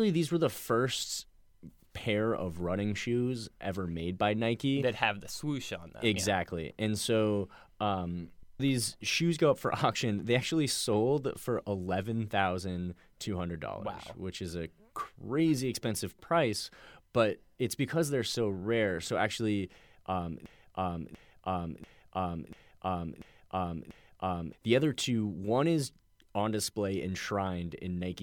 these were the first pair of running shoes ever made by Nike that have the swoosh on them. Exactly. Yeah. And so um, these shoes go up for auction. They actually sold for eleven thousand two hundred dollars, wow. which is a crazy expensive price. But it's because they're so rare. So actually, um, the other two, one is on display enshrined in Nike's